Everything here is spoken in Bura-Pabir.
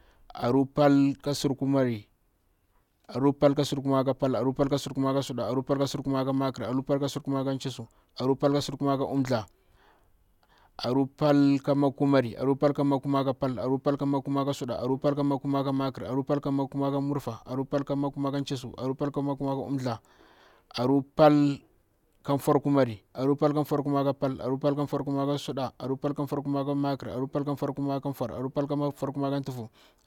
aruu pal ka suɗu kumari, aruu pal ka suɗu kummari ka pal, aruu pal ka suɗu kummari ka suɗa, aruu pal ka suɗu kummari ka makr, aruu pal ka suɗu kummari ka foar, aruu pal ka suɗu kummari ka tuhfu, aruu pal ka suɗu kummari ka nkwa, aruu pal ka suɗu kummari ka mmurfa, aruu pal ka suɗu kummari ka chiissuuw, aruu pal ka suɗu kummari ka umthdla, aruu pal ka makr kumari, aruu pal ka mak kumari ka pal, aruu pal ka mak kumari ka suɗa, aruu pal ka mak kumari ka makr, aruu pal ka mak kumari ka foar, aruu pal ka mak kumari ka tuhfu, aruu pal ka mak kumari ka nkwa, aruu pal ka mak kumari ka mmurfah, aruu pal ka mak kumari ka chiissuuw, aruu pal ka mak kumari ka umthdla;; aruu pal foar kummari, aruu pal ka foar kummari ka pal, aruu pal ka foar kummari ka suɗa, aruu pal ka foar kummari ka makr, aruu pal ka foar kummari ka tuhfu, aruu pal ka foar kummari